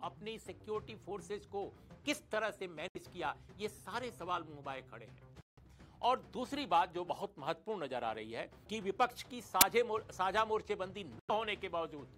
अपनी security forces को किस तरह से मैनेज किया ये सारे सवाल मुंबई खड़े हैं और दूसरी बात जो बहुत महत्वपूर्ण नजर आ रही है कि विपक्ष की साझे मोर, साझा मोर्चेबंदी न होने के